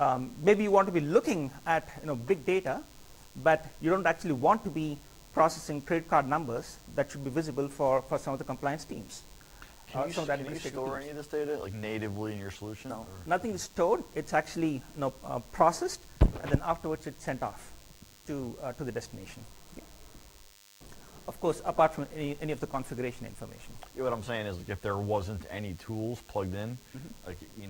Um, maybe you want to be looking at you know big data, but you don't actually want to be processing credit card numbers that should be visible for, for some of the compliance teams. Can, uh, you, can you, store teams. any of this data like natively in your solution? No, or? nothing is stored. It's actually you know, uh, processed, and then afterwards it's sent off to, uh, to the destination of course, apart from any, any of the configuration information. Yeah, what I'm saying is, like, if there wasn't any tools plugged in, mm -hmm. like, you